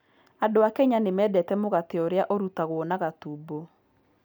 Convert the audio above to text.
Andũ a Kenya nĩ mendete mũgate ũrĩa ũrutagwo na gatumbũ.